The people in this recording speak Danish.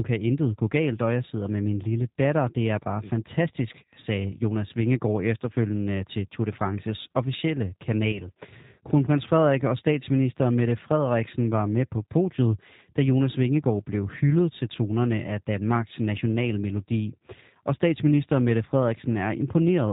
kan intet gå galt, og jeg sidder med min lille datter. Det er bare fantastisk, sagde Jonas Vingegaard efterfølgende til Tour de Frances officielle kanal. Kronprins Frederik og statsminister Mette Frederiksen var med på podiet, da Jonas Vingegaard blev hyldet til tonerne af Danmarks nationalmelodi. Og statsminister Mette Frederiksen er imponeret